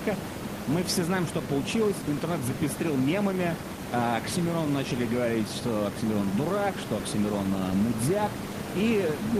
мы все знаем, что получилось. Интернет запестрил мемами. А начали говорить, что Оксимирон дурак, что Оксимирон а, мудяк. И э,